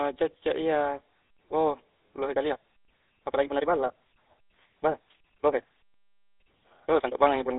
cacca ia, ouh lohe kalia, apalagi punna riballak, beh, lohe, sangkak buangang punna